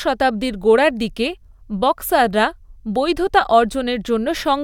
শতাব্দীর গোড়ার দিকে, বক্সাররা বৈধতা অর্জনের জন্য